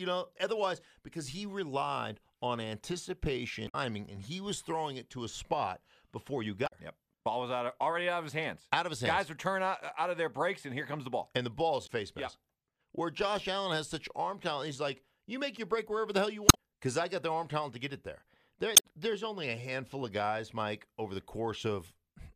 you know, otherwise, because he relied on anticipation timing, and he was throwing it to a spot before you got Yep. Ball was out of, already out of his hands. Out of his hands. Guys were turning out, out of their breaks, and here comes the ball. And the ball's face mask. Yep. Where Josh Allen has such arm talent, he's like, you make your break wherever the hell you because I got the arm talent to get it there. There, there's only a handful of guys, Mike, over the course of